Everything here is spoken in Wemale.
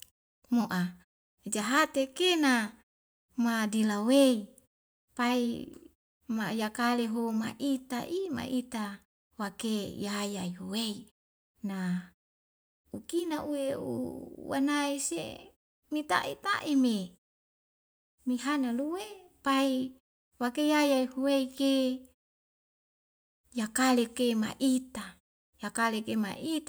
mo'a jahatekena madila wei pai ma'yakale ho ma'ita i ma'ita wake yayai huwei na ukina uwei u wanai se mitai'i ta'i mi mihane lue pai wake yayai huwei ke yakale ke ma'ita yakale ke ma'ita